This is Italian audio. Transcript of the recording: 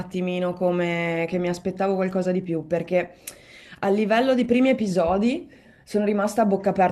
attimino come che mi aspettavo qualcosa di più, perché a livello di primi episodi sono rimasta a bocca aperta.